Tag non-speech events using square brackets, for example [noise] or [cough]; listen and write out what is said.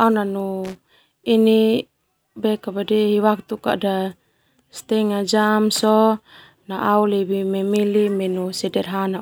Ini [hesitation] waktu kada stengah jam sona au lebih memilih menu sederhana